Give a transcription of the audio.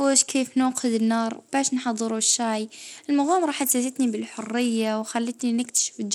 بعيدة على ضغط